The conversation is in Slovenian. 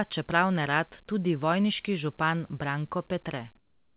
čeprav nerad, tudi vojniški župan Branko Petre.